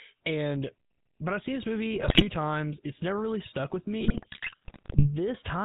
And, but I've seen this movie a few times. It's never really stuck with me. This time,